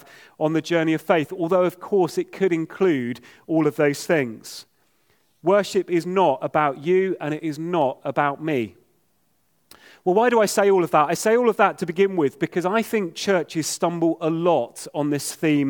on the journey of faith, although, of course, it could include all of those things. Worship is not about you and it is not about me. Well, why do I say all of that? I say all of that to begin with because I think churches stumble a lot on this theme